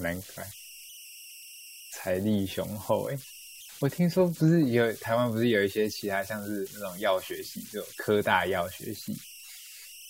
难怪财力雄厚哎。欸我听说不是有台湾不是有一些其他像是那种药学系，就科大药学系，